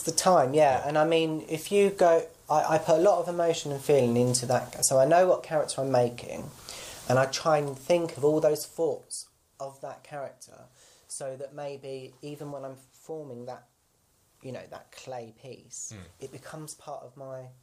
the time, yeah. And I mean, if you go, I, I put a lot of emotion and feeling into that. So I know what character I'm making, and I try and think of all those thoughts of that character, so that maybe even when I'm forming that, you know, that clay piece, mm. it becomes part of my,